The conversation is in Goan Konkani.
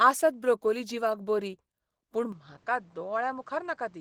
आसत ब्रोकोली जिवाक बरी, पूण म्हाका दोळ्यामुखार नाका ती.